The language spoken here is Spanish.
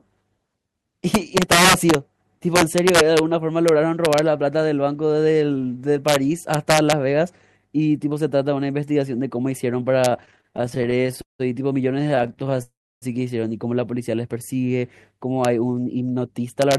y, y estaba vacío. Tipo, en serio, de alguna forma lograron robar la plata del banco del, de París hasta Las Vegas y tipo se trata de una investigación de cómo hicieron para hacer eso y tipo millones de actos así que hicieron y cómo la policía les persigue, cómo hay un hipnotista. La